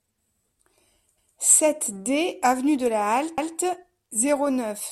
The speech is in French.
sept D avenue de la Halte, zéro neuf,